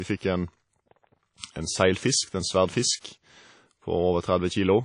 Vi fikk en en seilfisk, det er en sverdfisk, på over tredve kilo.